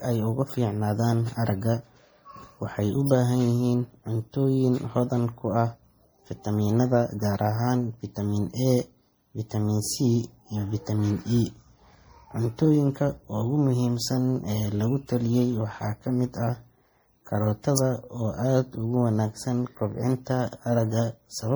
ay uga fiicnaadaan aragga waxay u baahan yihiin cuntooyin hodan ku ah fiitamiinada gaar ahaan vitamin A, vitamin C, iyo vitamin E. Cunnooyinka ugu muhiimsan ee lagu taliyay waxaa ka mid ah karootada, oo aad ugu wanaagsan kobcinta aragga sababtoo